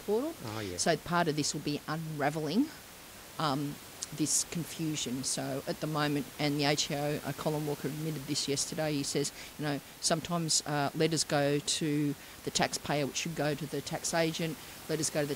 portal. Oh, ah, yeah. So part of this will be unravelling. Um, this confusion. So at the moment, and the ATO, uh, Colin Walker admitted this yesterday. He says, you know, sometimes uh, letters go to the taxpayer, which should go to the tax agent. Letters go to the